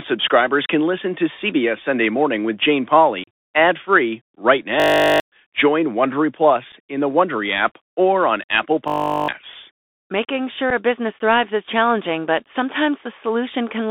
subscribers can listen to CBS Sunday Morning with Jane Pauley ad-free right now. Join Wondery Plus in the Wondery app or on Apple Podcasts. Making sure a business thrives is challenging, but sometimes the solution can